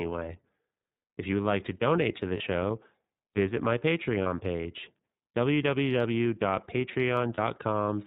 anyway. If you would like to donate to the show, visit my Patreon page www.patreon.com